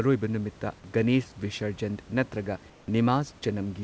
ꯑꯔꯣꯏꯕ ꯅꯨꯃꯤꯠꯇ, ꯒꯅꯦꯁ ꯕꯤꯁꯔꯖꯟ ꯅꯠꯇ꯭ꯔꯒ ꯅꯤꯃꯖꯖꯅꯝꯒꯤ